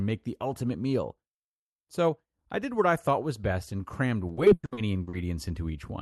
make the ultimate meal. So I did what I thought was best and crammed way too many ingredients into each one.